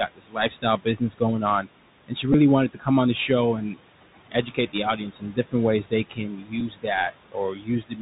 got this lifestyle business going on, and she really wanted to come on the show and educate the audience in different ways they can use that or use the